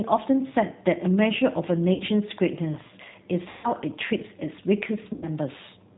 often said that a measure of a nation's greatness is how it treats its weakest members